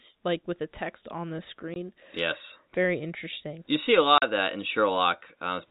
like with the text on the screen. Yes. Very interesting. You see a lot of that in Sherlock, uh,